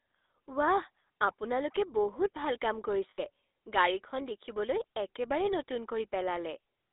ৱাহ! আপোনালোকে বহুত ভাল কাম কৰিছে। গাড়ীখন দেখিবলৈ একেবাৰে নতুন কৰি পেলালে!